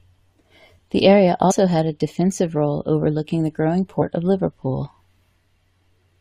The area also had a defensive role overlooking the growing Port of Liverpool.